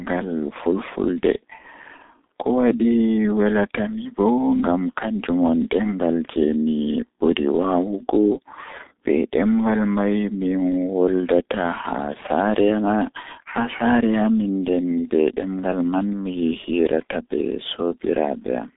ɗemngal fulfulde Miɗo waawi tawi ko ngel laawol mi yiɗi. O ɗaɗi e jooɗaade e kaɗo ngal, mi waawi heɓugol alaaɗe ndee. E hoore jeɗi, fulfulde woni laawol ngesa tawi njangude mi yiɗi fow.